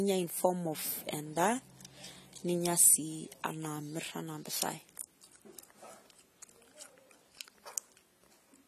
ninya inform of endaa ,ninya sii enaaamir enaampisai .